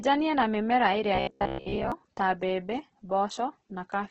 Cenjania na mĩmera ĩrĩa bĩtarĩ mĩmera ĩyo, ta mbembe, mboco na